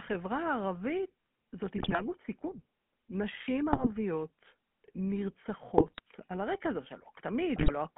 החברה הערבית, זאת התנהגות סיכון. נשים ערביות נרצחות על הרקע הזה. עכשיו, לא תמיד ולא